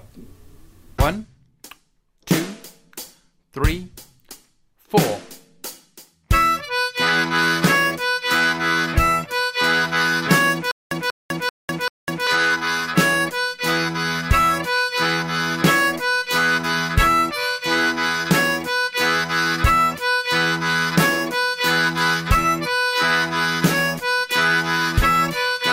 One, two, three.